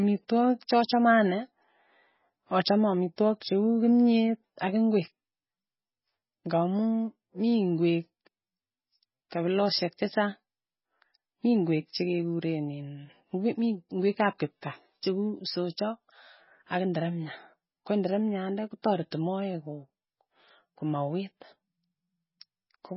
amitwokik cha chame ane, achame amitwokik che uu kimyet ak ingwek, ng'amu mii ingwek kapiloshek chechang, mi ingwek chekekureen iin ko mi mii ingwek ap kipkaa che uu socha ak nderemia, ko nderemiandet kotareti moe komauiit,